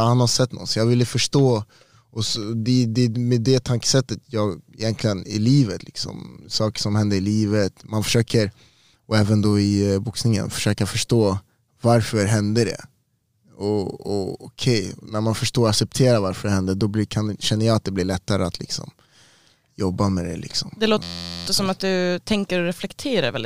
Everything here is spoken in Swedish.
han har sett något. Så jag ville förstå, och så, det, det, med det tankesättet jag egentligen i livet, liksom, saker som händer i livet. Man försöker, och även då i eh, boxningen, försöka förstå varför hände det? Och, och okej, okay. när man förstår och accepterar varför det hände, då blir, kan, känner jag att det blir lättare att liksom jobba med det. Liksom. Det låter som att du tänker och reflekterar väldigt